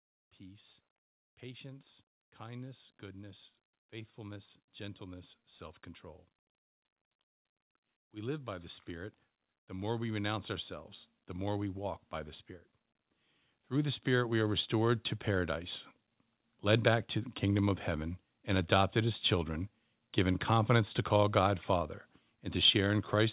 peace, patience, kindness, goodness, faithfulness, gentleness, self control. We live by the Spirit. The more we renounce ourselves, the more we walk by the Spirit. Through the Spirit, we are restored to paradise, led back to the kingdom of heaven, and adopted as children given confidence to call God Father and to share in Christ's